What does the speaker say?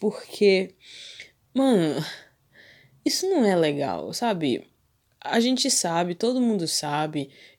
porque, mano, isso não é legal, sabe? A gente sabe, todo mundo sabe,